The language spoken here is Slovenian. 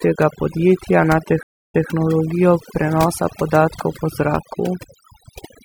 podjetja na tehnologijo prenosa podatkov po zraku?